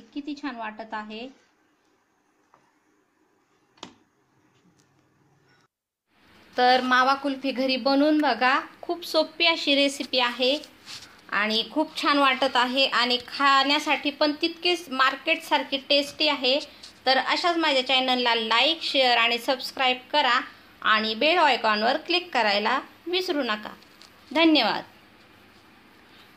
किती छान वाटत आहे तर मावा कुल्फी घरी बनवून बघा खूप सोपी अशी रेसिपी आहे आणि खूप छान वाटत आहे आणि खाण्यासाठी पण तितकीच मार्केटसारखी टेस्टी आहे तर अशाच माझ्या चॅनलला लाईक शेअर आणि सबस्क्राईब करा आणि बेल आयकॉनवर क्लिक करायला विसरू नका धन्यवाद